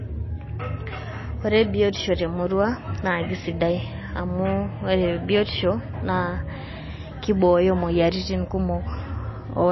Ore biotisho te murrua naa akesidai, amu ore biotisho naa kibooyo imoyiaritin kumok